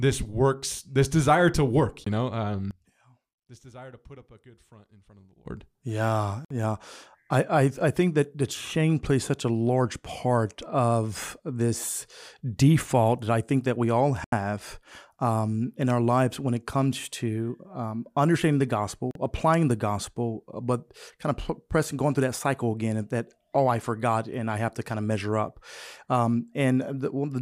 this works, this desire to work, you know? Um, yeah this desire to put up a good front in front of the Lord. Yeah, yeah. I, I, I think that, that shame plays such a large part of this default that I think that we all have um, in our lives when it comes to um, understanding the gospel, applying the gospel, uh, but kind of pressing, going through that cycle again that oh, I forgot, and I have to kind of measure up. Um, and the, well, the,